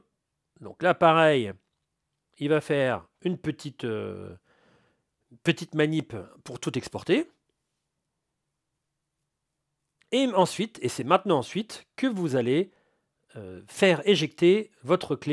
Donc là, pareil, il va faire une petite, euh, petite manip pour tout exporter. Et ensuite, et c'est maintenant ensuite, que vous allez euh, faire éjecter votre